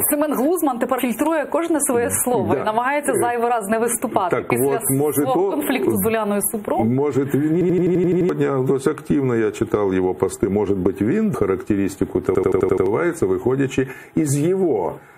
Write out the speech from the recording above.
От Семен Глузман тепер фільтрує кожне своє слово да. і намагається е, зайвий раз не виступати так, після вот, може, свого то, конфлікту з Уляною Супро. Може, ні, сьогодні досить активно, я читав його пости, може бути, він характеристику того, відбувається, виходячи із його